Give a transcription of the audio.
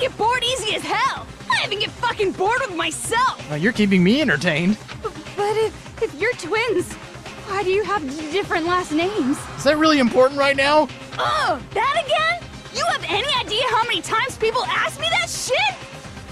get bored easy as hell! I even get fucking bored with myself! Well, you're keeping me entertained. B but if, if you're twins, why do you have different last names? Is that really important right now? Oh, that again? You have any idea how many times people ask me that shit?